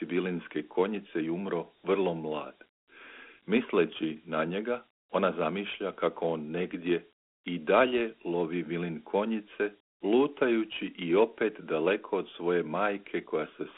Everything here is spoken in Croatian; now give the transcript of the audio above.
vilinske konjice i umro vrlo mlad. Misleći na njega, ona zamišlja kako on negdje i dalje lovi vilin konjice, lutajući i opet daleko od svoje majke koja se